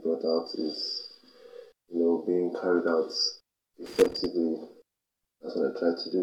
brought out is, you know, being carried out effectively. That's what I try to do.